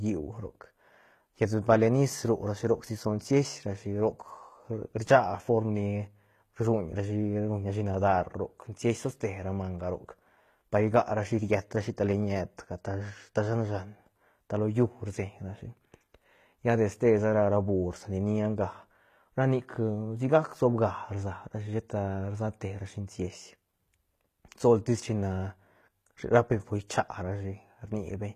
lliú roc llet bal len nis ru rashi roc si sol sies rashi roc rcha form ni rsuñrashi ruñ rashi nadar roc sies toste ra manga roc par giarashi riet rashi ta len ñetga ta shan shan ta lo llú rseñrashi lla de ste sa ra ra bur sa ni nia nga ra nic sigac suabga rsa rashi sheta sa te rashi sies sol tis china rapbeñ por cha rashi rnibeñ.